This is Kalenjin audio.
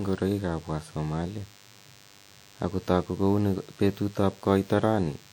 ngorok ap Wasomaliek. Ako tagu kouni petut ao koito rani,